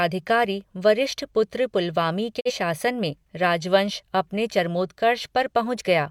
उत्तराधिकारी वशिष्ठपुत्र पुलमावी के शासन में राजवंश अपने चरमोत्कर्ष पर पहुंच गया।